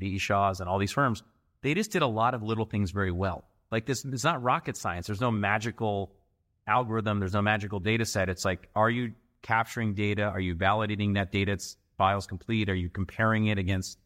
D.E. Shaws and all these firms, they just did a lot of little things very well. Like this, it's not rocket science. There's no magical algorithm. There's no magical data set. It's like, are you capturing data? Are you validating that data? It's files complete. Are you comparing it against